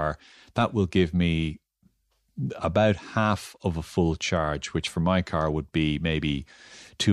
that will give me about half of a full charge, which for my car would be maybe